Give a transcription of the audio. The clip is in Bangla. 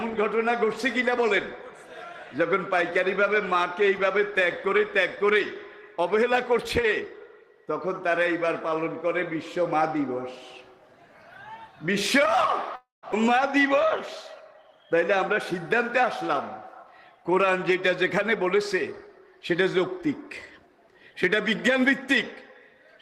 এমন ঘটনা ঘটছে কিনা বলেন যখন পাইকারিভাবে মাকে এইভাবে ত্যাগ করে ত্যাগ করে অবহেলা করছে তখন তারা এইবার পালন করে বিশ্ব মা দিবস বিশ্ব মা দিবস তাইলে আমরা সিদ্ধান্তে আসলাম কোরআন যেটা যেখানে বলেছে সেটা যৌক্তিক সেটা বিজ্ঞান ভিত্তিক